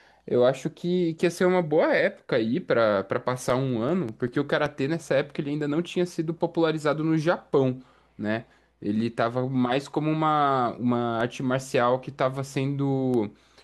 Eu acho que, que ia ser uma boa época aí para para passar um ano, porque o karatê nessa época ele ainda não tinha sido popularizado no Japão, né? Ele estava mais como uma, uma arte marcial que estava sendo,